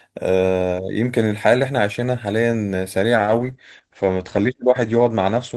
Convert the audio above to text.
آه، يمكن الحياة اللي احنا عايشينها حاليا سريعة أوي فما تخليش الواحد يقعد مع نفسه